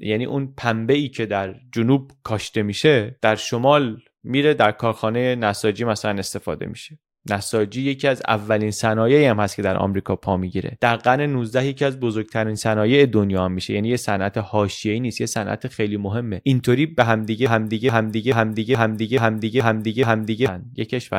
یعنی اون پنبه ای که در جنوب کاشته میشه در شمال میره در کارخانه نساجی مثلا استفاده میشه نساجی یکی از اولین صنایعی هم هست که در آمریکا پا میگیره در قرن 19 یکی از بزرگترین صنایع دنیا هم میشه یعنی یه صنعت حاشیه‌ای نیست یه صنعت خیلی مهمه اینطوری به دیگه یه